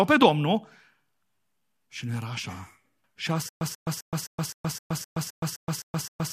pe Domnul și nu era așa. Și astăzi